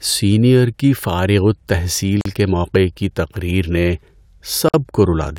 senior کی فارغ التحصیل کے موقع کی تقریر نے سب کو رلا